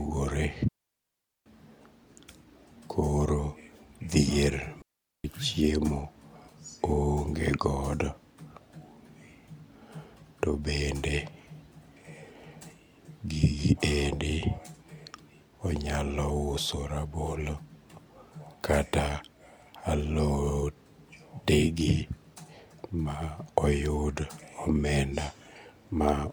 opogore koro dhier chiemo be oonge godo. To bende gigi bende onyalo uso rabolo kata alodege ma oyud omenda ma